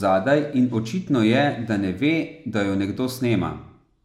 zadaj in očitno je, da ne ve, da jo nekdo snema.